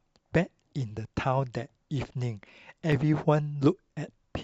back in the town that evening everyone looked at